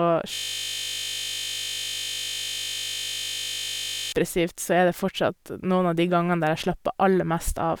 Og depressivt, så er det fortsatt noen av de gangene der jeg slapper aller mest av.